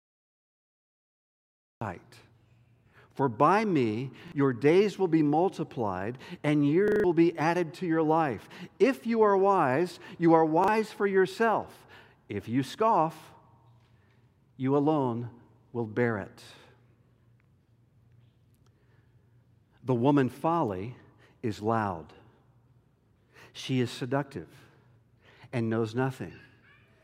insight. For by me your days will be multiplied, and years will be added to your life. If you are wise, you are wise for yourself. If you scoff, you alone will bear it. The woman folly is loud. She is seductive and knows nothing.